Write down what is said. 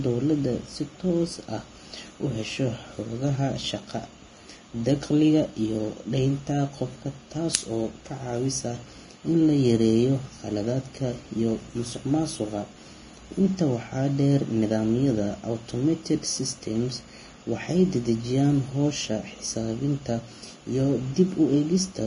dowladda si toos ah u hesho xogaha shaqo, dakhliga iyo deynta ee qofka, taas oo ka caawisa in la yareeyo khaladaadka iyo musuqmaasuqa. Intaa waxaa dheer, nidaamyada automated systems waxay dedejiyaan hawsha xisaabinta iyo dib u eegista